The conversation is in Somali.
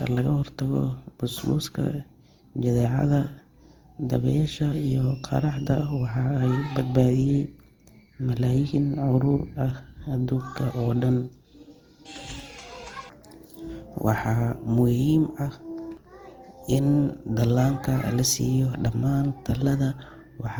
lagaga hortago busbuska, jadeecada, dabaysha iyo qaaxada ayaa badbaadiyay malaayiin carruur ah aduunka oo dhan. Waxaa muhiim ah in dhallaanka la siiyo dhammaan tallaalada